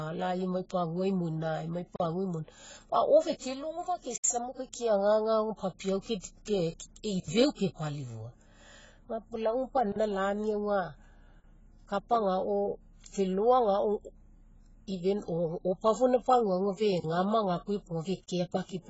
lai emai pagua imoina emai pagua imoina, ao fekelogofakeisa mo kai keagaga papiau e'i feu kepalifua. Ga puo lau auga pau anina lani auga kapa agao felo agao even opofoina paguaga fegama ga koa iopoga fekeapakipo